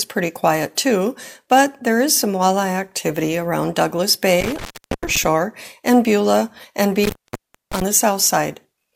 pretty quiet too, but there is some walleye activity around Douglas Bay shore and Beulah and Beaver the south side.